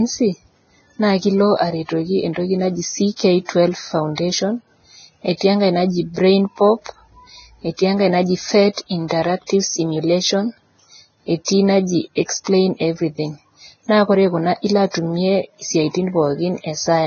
naa kilo aretoki entoki naji CK 12 foundation etii enkae naji brain pop etii enkae naji fet interactive simulation etii naji explain everything naa kore kuna ilo atumie isiaitin pookin e science